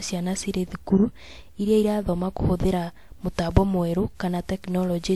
ciana cirĩ thukuru, irĩa irathoma kũhũthĩra mũtambo mwerũ, kana tekinoronjĩ